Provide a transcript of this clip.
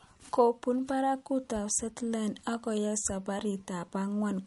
Kobun baragut ab Seattle akoyai sabarit ab angwan